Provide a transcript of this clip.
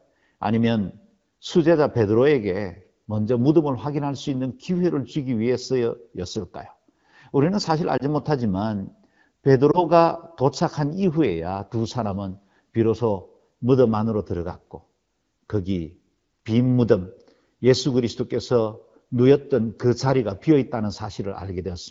아니면 수제자 베드로에게 먼저 무덤을 확인할 수 있는 기회를 주기 위해서였을까요? 우리는 사실 알지 못하지만 베드로가 도착한 이후에야 두 사람은 비로소 무덤 안으로 들어갔고 거기 빈 무덤 예수 그리스도께서 누였던 그 자리가 비어 있다는 사실을 알게